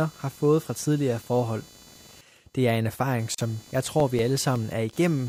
har fået fra tidligere forhold. Det er en erfaring, som jeg tror, vi alle sammen er igennem